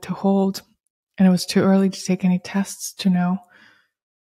to hold. And it was too early to take any tests to know.